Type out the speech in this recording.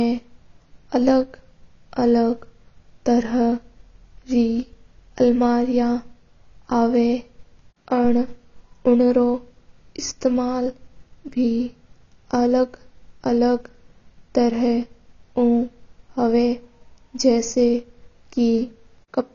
है। कोई